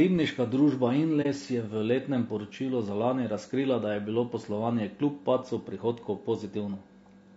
Ribniška družba Inles je v letnem poročilu za lani razkrila, da je bilo poslovanje kljub padcu prihodkov pozitivno.